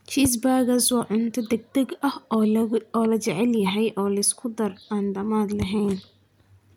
Cheeseburgers waa cunto degdeg ah oo la jecel yahay oo leh isku-dar aan dhammaad lahayn.